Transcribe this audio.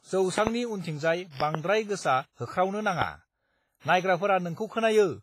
जौसांनि उनथिंजाय बांद्राय गोसा होख्रावनो नाङा। नायग्राफोरा नोंखौ खोनायो।